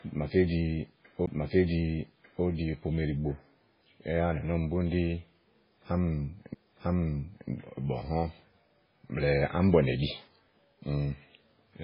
màaké ɖii ówo ɖi pome ɖìigbo. Yá ì nà nɔ̀ ni bùni ɖi ámì bɔ̀hɔ̃ blɛ̀ɛámì bɔ̀nɛ̀bi yá